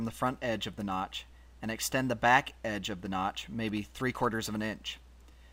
the front edge of the notch and extend the back edge of the notch maybe 3 quarters of an inch.